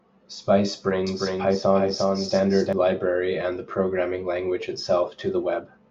Spyce brings Python's standard library and the programming language itself to the web.